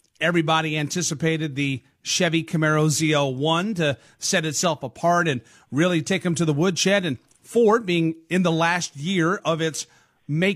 Everybody anticipated the Chevy Camaro ZL1 to set itself apart and really take them to the woodshed. And Ford, being in the last year of its make